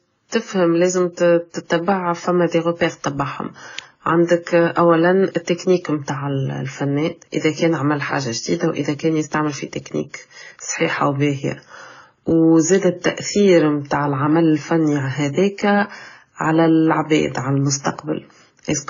تفهم لازم تتبع فما des repère تبعهم عندك اولا technique متاع الفنان اذا كان عمل حاجة جديدة و اذا كان يستعمل في technique صحيحة او باهية و زادا التأثير متاع العمل الفني هذاكا على العباد على المستقبل est ce